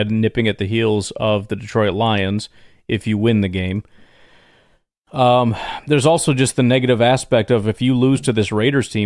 nipping at the heels of the Detroit Lions if you win the game. Um, there's also just the negative aspect of if you lose to this Raiders team,